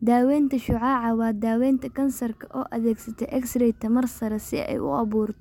Dawaynta shucaaca waa daawaynta kansarka oo adeegsata x rays tamar sare si ay u